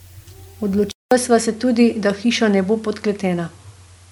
Odločila sva se tudi, da hiša ne bo podkletena.